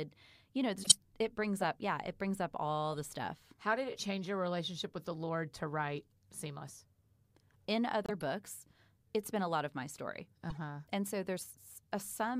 you know, just it brings up, yeah, it brings up all the stuff. How did it change your relationship with the Lord to write Seamless? In other books, it's been a lot of my story. Uh-huh. And so there's a some